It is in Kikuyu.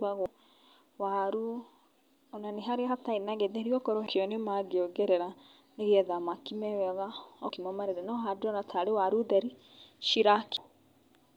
ũrugagwo waru, o na nĩ harĩa hatarĩ na githeri, okorwo kĩo, nĩmangĩongerera nĩgetha makime wega mũkimo marenda, no haha ndĩrona ta arĩ waru theri cirakimwo,